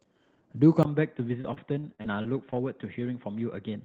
do come back to visit often and I look forward to hearing from you again